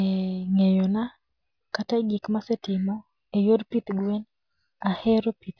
ng'eyona kata e gik ma asetimo, e yor pith gwen ahero pith